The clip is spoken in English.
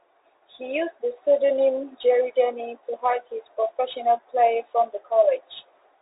He used the pseudonym "Jerry Denny" to hide his professional play from the college.